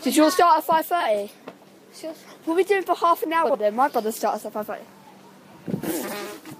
Did you all start at five thirty? What are we doing for half an hour then? My brother starts at five thirty.